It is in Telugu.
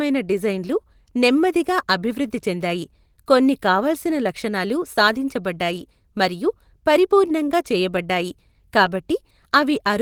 డిజైన్లు నెమ్మదిగా అభివృద్ధి చెందాయి, కొన్ని కావాల్సిన లక్షణాలు సాధించబడ్డాయి మరియు పరిపూర్ణంగా చేయబడ్డాయి కాబట్టి అవి